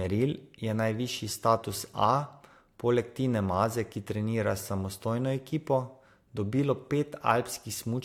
meril je najvišji status A, poleg Tine Maze, ki trenira s samostojno ekipo, dobilo pet alpskih